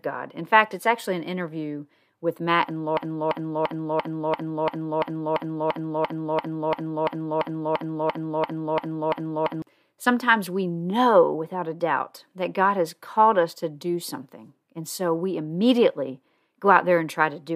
God. In fact, it's actually an interview with Matt and Laurie Sometimes we know without a doubt that God has called us to do something. And so we immediately go out there and try to do